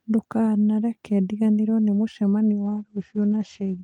Ndũkanareke ndiriganĩrwo nĩ mũcemanio wa rũciũ na Sheila